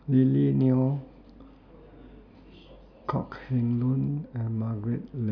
Lily Neo Kok Heng Leun and Margaret